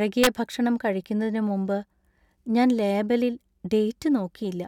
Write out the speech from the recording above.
പഴകിയ ഭക്ഷണം കഴിക്കുന്നതിന് മുമ്പ് ഞാന്‍ ലേബലിൽ ഡേറ്റ് നോക്കിയില്ല.